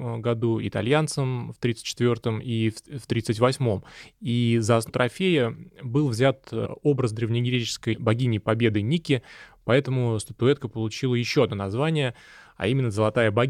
году, итальянцам в 34 и в 38 И за основу трофея был взят э, образ древнегреческой богини Победы Ники, поэтому статуэтка получила еще одно название, а именно «Золотая